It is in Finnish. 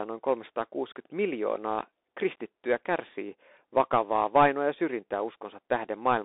noin 360 miljoonaa kristittyä kärsii vakavaa vainoa ja syrjintää uskonsa tähden